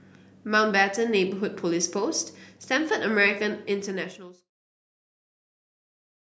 Mountbatten Neighbourhood Police Post Stamford American International School and Carlton Avenue